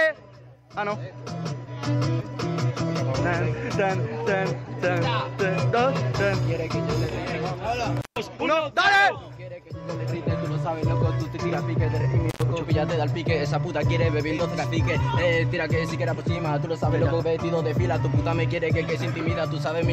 Ah, no. dos, uno, dale te sabes, loco, tú te pique, mi loco, el pique, esa puta quiere beber dos caciques, eh, tira que siquiera por tú lo sabes, loco, vestido de fila, tu puta me quiere que, que se intimida, tú sabes, mi